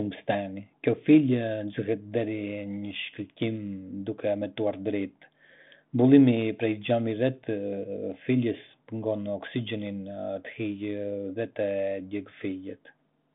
tungsteni. Kjo fije nxehet deri në shkëlqim, duke emetuar dritë. Mbulimi prej xhami rreth fijes pengon oksigjenin të hyjë dhe të djegë fijet.